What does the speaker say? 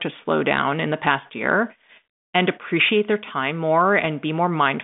to slow down in the past year and appreciate their time more and be more mindful